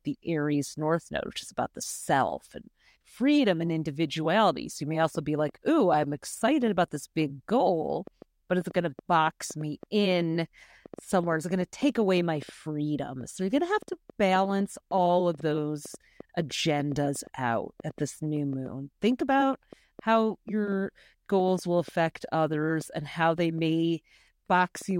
the Aries North Node, which is about the self and freedom and individuality. So you may also be like, ooh, I'm excited about this big goal but it's going to box me in somewhere. It's going to take away my freedom. So you're going to have to balance all of those agendas out at this new moon. Think about how your goals will affect others and how they may box you